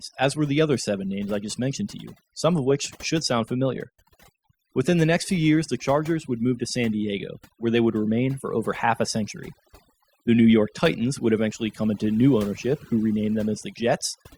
as were the other seven names I just mentioned to you, some of which should sound familiar. Within the next few years, the Chargers would move to San Diego, where they would remain for over half a century. The New York Titans would eventually come into new ownership, who renamed them as the Jets,